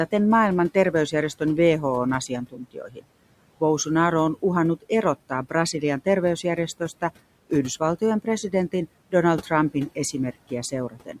viitaten maailman terveysjärjestön WHOn asiantuntijoihin. Bolsonaro on uhannut erottaa Brasilian terveysjärjestöstä Yhdysvaltojen presidentin Donald Trumpin esimerkkiä seuraten.